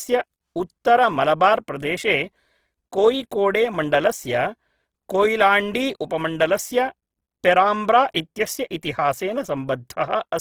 उत्तरमलबार्प्रदेशे कोयिकोडेमण्डलस्य कोयिलाण्डीउपमण्डलस्य पेराम्ब्रा इत्यस्य इतिहासेन सम्बद्धः